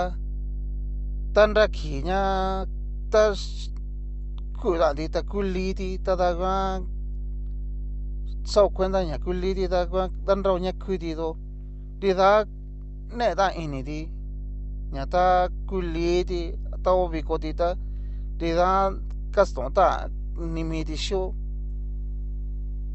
táta nra kii ña ta chi ta ku tanti ta ku linta tada nguan xao kuentaña ku linti tada danra ña kuti tu nrida netán initi ña ta ku linti ta ho viko ti ta nrida kastonta ni miti xhio.